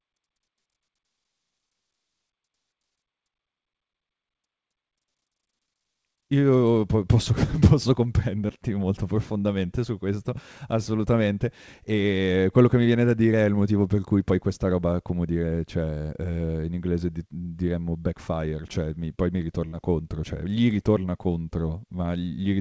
Io eh, po- posso, posso comprenderti molto profondamente su questo, assolutamente. E quello che mi viene da dire è il motivo per cui poi questa roba, come dire, cioè, eh, in inglese di- diremmo backfire, cioè mi- poi mi ritorna contro, cioè gli ritorna contro, ma gli